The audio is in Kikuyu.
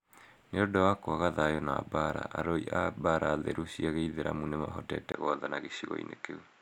Nĩ ũndũ wa kwaga thayũ na mbaara, arui a mbaara theru cia gĩithiramu nĩmahotete gwathana gĩcigo-inĩ kĩu.